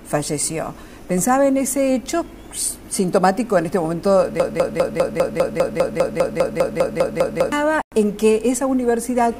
falleció. Pensaba en ese hecho sintomático en este momento Pensaba en que esa universidad